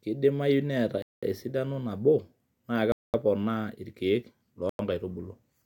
keidimayu neeta esidano nabo naa kepoonaa iirkeek loo nkaitubulu